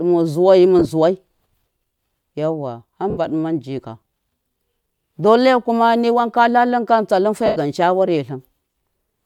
ɗɨmau zuwai mɨn zuwai yauwa hamba ɗiman ka jika dole ji niwan ka tlatlɨn ka mɨn tsatlɨn fegan shawarɨ tlɨn,